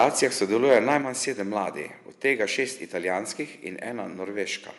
operacijah sodeluje najmanj sedem ladij, od tega šest italijanskih in ena norveška.